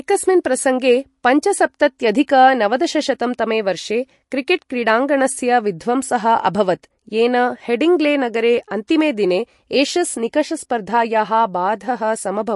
एकस्मिन् प्रसङ्गे, पञ्चसप्तत्यधिक नवदशशतं तमे वर्षे क्रिकेट् क्रीडाङ्गणस्य विध्वंसः अभवत्, येन हेडिङ्ग्ले नगरे अन्तिमे दिने एशस् निकषस्पर्धायाः बाधः समभवत्।